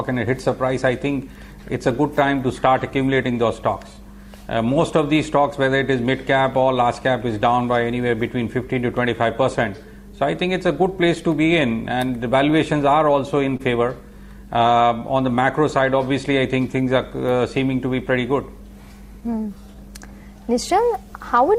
and it hits a price, I think it's a good time to start accumulating those stocks. Uh, most of these stocks, whether it is mid cap or large cap, is down by anywhere between 15 to 25 percent. So I think it's a good place to be in, and the valuations are also in favor. Uh, on the macro side, obviously, I think things are uh, seeming to be pretty good. Hmm. Nischal, how would